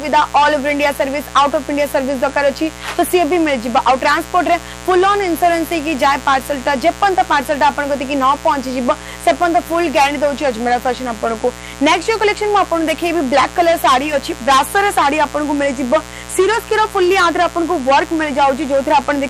सुविधा all over India service out of India service दरकार अच्छी तो सी भी मिल जाए आउ ट्रांसपोर्ट रे फुल ऑन इन्सुरांस जाए पार्सल टाइम पार्सल टाइम न पहुंची जब से फुल ग्यारंटी हूँ अजमेरा फैशन आपको नेक्स्ट जो कलेक्शन मुझे देखी ब्लाक कलर शाढ़ी अच्छी ब्रासर शाढ़ी आपको मिल जाए सीरो फुल्ली आदर आपको वर्क मिल जाऊँगी जो आप